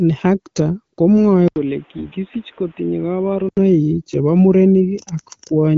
ne Actor komwoei kole kigisich kotinye kaborunoik che bo murenik ak kwonyik.